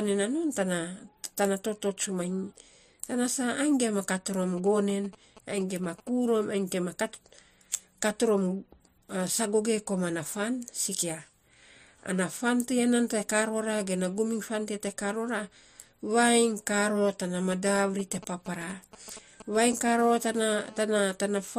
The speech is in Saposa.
en na non, tana tana toto tsumainy, tana saa ai gima kat rom gonen, ai gima kuurom, ai gima gima kat rom sagoge koman a fan, sikia ana fan toya na te kaa rora, gen naa gum iny fau tiya nan te kaa rora, vainy kaa ror tana madav ri te papara. Vainy kaa ror tana tana